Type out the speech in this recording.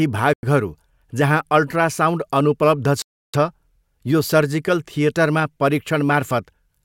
भागहरू, जहाँ अल्ट्रासाउन्ड अनुपलब्ध छ, यो सर्जिकल थियेटरमा परीक्षणमार्फत